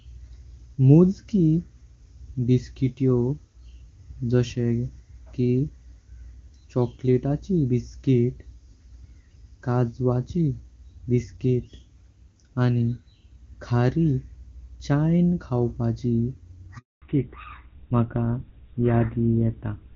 मोजकी बिस्किटियो जसे की, चॉकलेटची बिस्किट, काजवाची बिस्किट। आणि खारी चायनी खावपाची बिस्किट मला यादी येता।